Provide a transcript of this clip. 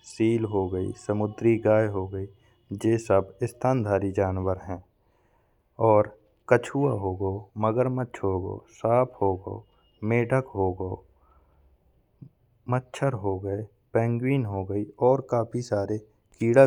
सील हो गई समुदरी गाय हो गई। जे सब स्तनधारी जानवर हैं और जैसे कछुवा हो गओ, मगरमच्छ हो गओ। साँप हो गओ, मेढ़क हो गओ, मच्छर हो गए, पेंगुइन हो गई और काफी सारे कीड़ा